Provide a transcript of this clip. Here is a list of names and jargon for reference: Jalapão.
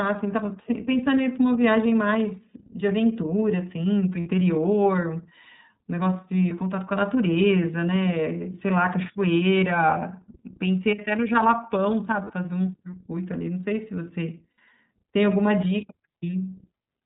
assim, tava se- pensando em ir para uma viagem mais de aventura, assim, pro interior, um negócio de contato com a natureza, né? Sei lá, cachoeira. Pensei até no Jalapão, sabe? Fazer um circuito ali. Não sei se você tem alguma dica aqui.